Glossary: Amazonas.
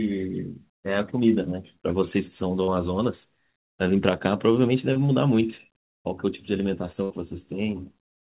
que é a comida, né? Para vocês que são do Amazonas, para vir para cá, provavelmente deve mudar muito. Qual que é o tipo de alimentação que vocês têm?